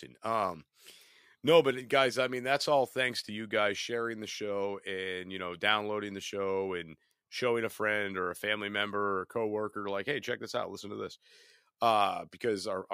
Um, no, but guys, I mean, that's all thanks to you guys sharing the show and, you know, downloading the show and showing a friend or a family member or a coworker like, Hey, check this out. Listen to this. Uh, because our,